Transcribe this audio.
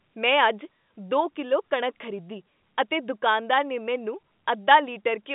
ਮੈਂ ਅੱਜ ਦੋ ਕਿਲੋ ਕਣਕ ਖ਼ਰੀਦੀ ਅਤੇ ਦੁਕਾਨਦਾਰ ਨੇ ਮੈਨੂੰ ਅੱਧਾ ਲੀਟਰ